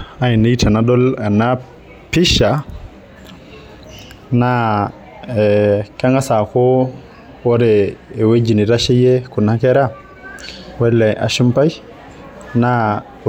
ainei tenadol enapisha naa kengas aaku ore ewueji nitasheyie kuna kera wele ashumbai naa